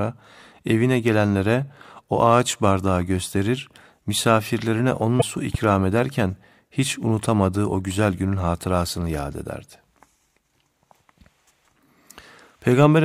evine gelenlere o ağaç bardağı gösterir, misafirlerine onunla su ikram ederken hiç unutamadığı o güzel günün hatırasını yad ederdi. Peygamber